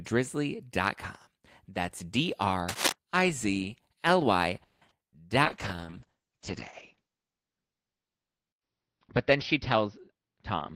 drizly.com. That's D R I Z L Y.com today. But then she tells Tom